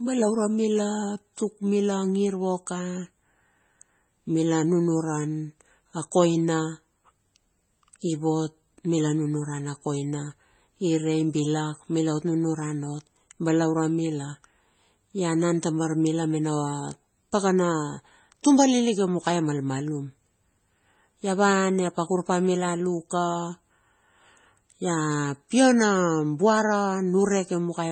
Balaure mila tuk mila ngir vuaka ka, mila nunuran a koina i vot, mila nunuran a koina, irei bilak milaot nunurana ot. Kam balaura mila, ian an tambar mila mena pakana tumba lilik iomakae malmalum. Ia van ia pakur pa amilal uka ia pie na buara ioma kae